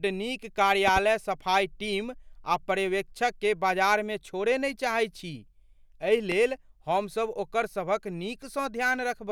नीक कार्यालय सफ़ाई टीम आ पर्यवेक्षककेँ बाजारमे छोड़य नहि चाहैत छी। एहिलेल हमसभ ओकरसभक नीकसँ ध्यान रखबै